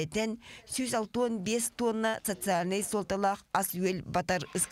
үлетен 165 тонна социальный солталақ асуел батар